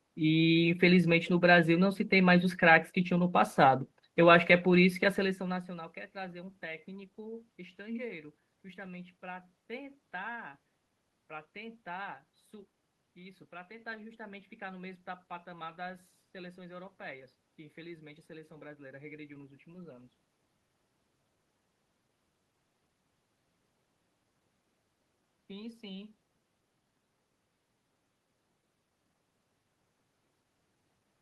e, infelizmente, no Brasil não se tem mais os craques que tinham no passado. Eu acho que é por isso que a seleção nacional quer trazer um técnico estrangeiro, justamente para tentar para tentar su- isso, para tentar justamente ficar no mesmo ta- patamar das seleções europeias, que infelizmente a seleção brasileira regrediu nos últimos anos. Sim, sim,